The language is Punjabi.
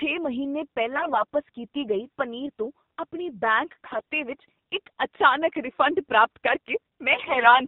ਛੇ ਮਹੀਨੇ ਪਹਿਲਾਂ ਵਾਪਸ ਕੀਤੀ ਗਈ ਪਨੀਰ ਤੋਂ ਆਪਣੇ ਬੈਂਕ ਖਾਤੇ ਵਿੱਚ ਇੱਕ ਅਚਾਨਕ ਰਿਫੰਡ ਪ੍ਰਾਪਤ ਕਰਕੇ ਮੈਂ ਹੈਰਾਨ